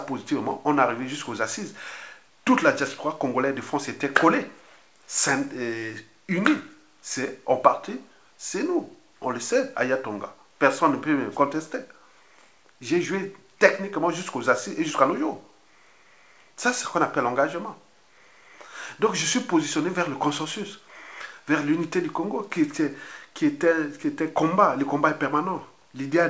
positivement. On est arrivé jusqu'aux assises. Toute la diaspora congolaise de France était collée, euh, unie. C'est en partie, c'est nous. On le sait, Ayatonga. Personne ne peut me contester. J'ai joué techniquement jusqu'aux assises et jusqu'à nos jours. Ça, c'est ce qu'on appelle l'engagement. Donc, je suis positionné vers le consensus, vers l'unité du Congo, qui était, qui était, qui était combat. Le combat est permanent. L'idée